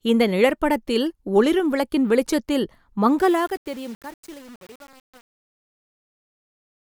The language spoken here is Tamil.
இந்த நிழற்படத்தில், ஒளிரும் விளக்கின் வெளிச்சத்தில், மங்கலாக தெரியும் கற்சிலையின் வடிவமைப்பு, ரொம்ப சிறப்பா இருக்கே...